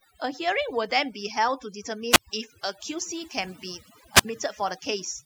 a hearing will then be held to determine if a Q C can be admitted for the case